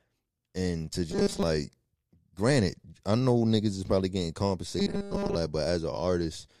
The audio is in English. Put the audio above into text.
And to just like, granted, I know niggas is probably getting compensated and all that, but as an artist,